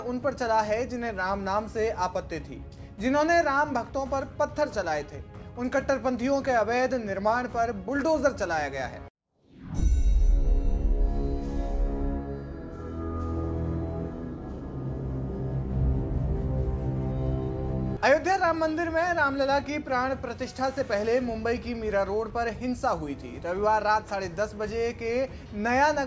उन पर चला है जिन्हें राम नाम से आपत्ति थी जिन्होंने राम भक्तों पर पत्थर चलाए थे उन कट्टरपंथियों के अवैध निर्माण पर बुलडोजर चलाया गया है अयोध्या राम मंदिर में रामलला की प्राण प्रतिष्ठा से पहले मुंबई की मीरा रोड पर हिंसा हुई थी रविवार रात साढ़े दस बजे के नया